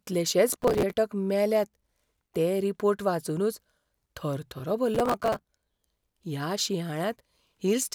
कितलेशेच पर्यटक मेल्यात ते रिपोर्ट वाचूनच थरथरो भल्ला म्हाका, ह्या शिंयाळ्यांत हिल